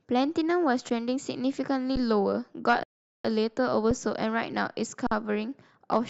platinum was trending significantly lower got a little oversold and right now it's covering of